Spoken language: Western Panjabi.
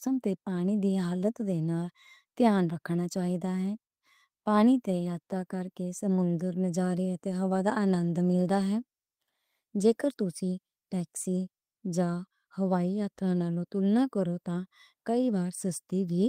سونگ پے پاݨی دیالتی وینی تی اݨت کھاݨہ دوآ اِتائݨی تے اِتی کر کے سمگل گالی اتے پتہ اولنگتہ ملتا ہِئے۔ کتُسی لیٹسیا خوائے یا تݨہ لوٹوئی لہ کورتہ کوجی ماسیستی لی